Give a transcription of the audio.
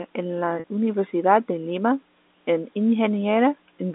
en la Universidad de Lima en Ingeniería